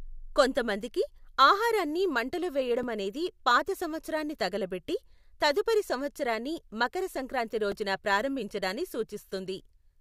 కొంతమందికి, ఆహారాన్ని మంటలో వేయడం అనేది పాత సంవత్సరాన్ని తగలబెట్టి, తదుపరి సంవత్సరాన్ని మకర సంక్రాంతి రోజున ప్రారంభించడాన్ని సూచిస్తుంది .